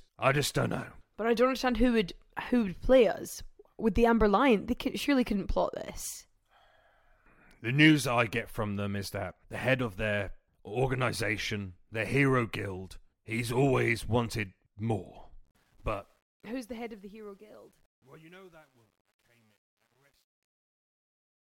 I just don't know. But I don't understand who would. Who would play us? With the Amber Lion? They could, surely couldn't plot this. The news I get from them is that the head of their organization, their hero guild, he's always wanted more. But. Who's the head of the hero guild? Well, you know that woman that came in, that arrested your